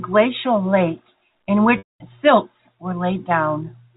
proglacial lake in which silts were laid down.